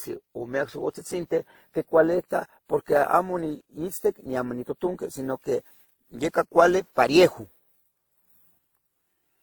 miac souatzitzinteh quicual itah porque amo niitztic niamo nitutunqui sino que yecah cuali pariejo